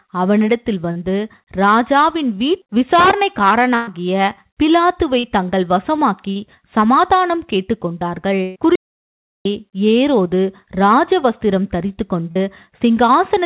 அவனிடத்தில் வந்து ராஜாவின் வீட் விசாரணைக்காரனாகிய பிலாத்துவை தங்கள் வசமாக்கி சமாதானம் கேட்டுக்கொண்டார்கள் குறித்த ஏரோது ராஜவஸ்திரம் தரித்து கொண்டு சிங்காசனத்தின்